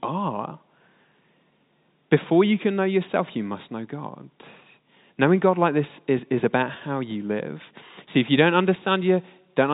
are. Before you can know yourself, you must know God. Knowing God like this is, is about how you live. See, if you don't understand your, don't